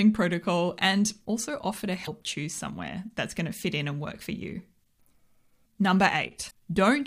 protocol and also offer to help choose somewhere that's going to fit in and work for you. Number eight, don't